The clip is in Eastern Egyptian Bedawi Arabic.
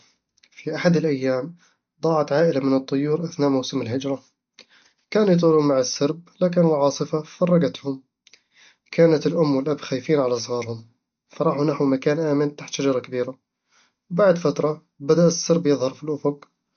في أحد الأيام، ضاعت عائلة من الطيور في أثناء موسم الهجرة كانوا يطيرون مع السرب، لكن العاصفة فرقّتهم كانت الأم والأب خايفين على صغارهم، فراحو نحو مكان آمن تحت شجرة كبيرة وبعد فترة، بدأ السرب يظهر في الأفق،